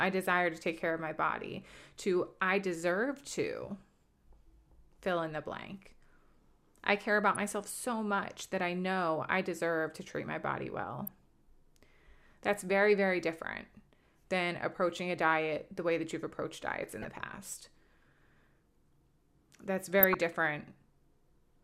desire to take care of my body to I deserve to fill in the blank. I care about myself so much that I know I deserve to treat my body well. That's very, very different than approaching a diet the way that you've approached diets in the past. That's very different